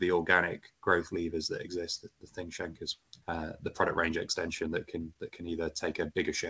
the organic growth levers that exist, the thing Shankar uh, the product range extension that can that can either take a bigger share